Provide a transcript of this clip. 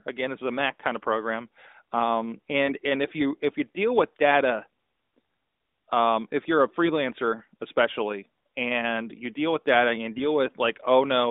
Again, this is a Mac kind of program, um, and and if you if you deal with data, um, if you're a freelancer especially, and you deal with data and deal with like oh no